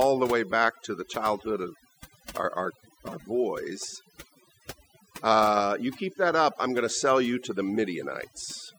all the way back to the childhood of our, our, our boys. Uh, you keep that up, I'm going to sell you to the Midianites.